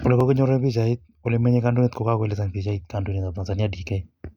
Ole kokinyorune pichaik, ole menye kandoindet ko kagoelezan pichait, kandoindet ap Tnanzania, Dk